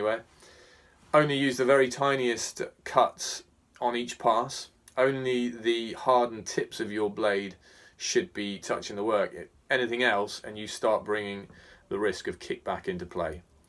anywhere. Only use the very tiniest cuts on each pass. Only the hardened tips of your blade should be touching the work. Anything else and you start bringing the risk of kickback into play.